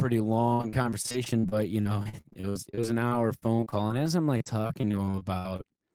pretty long conversation, but you know, it was it was an hour phone call, and as I'm like talking to him about